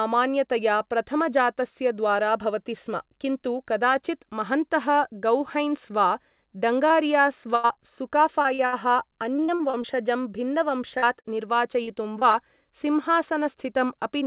सामान्यतया प्रथमजातस्य द्वारा भवति स्म, किन्तु कदाचित् महन्तः गोहैन्स् वा डङ्गारियास् वा सुकाफायाः अन्यं वंशजं भिन्नवंशात् निर्वाचयितुं वा सिंहासनस्थितम् अपि